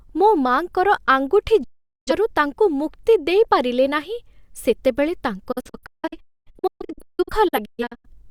ମୋ ମା'ଙ୍କର ଆଙ୍ଗୁଠି ତାଙ୍କୁ ମୁକ୍ତି ଦେଇପାରିଲେ ନାହିଁ, ସେତେବେଳେ ତାଙ୍କ ସକାଶେ ମୋତେ ଦୁଃଖ ଲାଗିଲା।